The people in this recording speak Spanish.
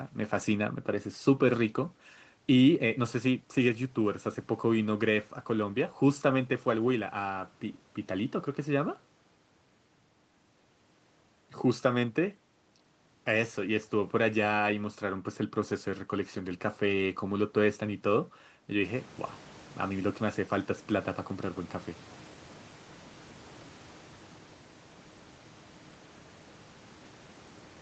me fascina, me parece súper rico. Y eh, no sé si sigues youtubers, hace poco vino Gref a Colombia, justamente fue al Huila, a Pi- Pitalito creo que se llama, justamente a eso, y estuvo por allá y mostraron pues el proceso de recolección del café, cómo lo tuestan y todo. Y yo dije, guau, a mí lo que me hace falta es plata para comprar buen café.